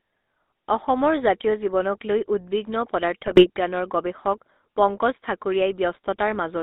অসমৰ জাতীয় জীৱনক লৈ উদ্বিগ্ন পদাৰ্থবিজ্ঞানৰ গৱেষক পংকজ ঠাকুৰীয়াই ব্যস্ততাৰ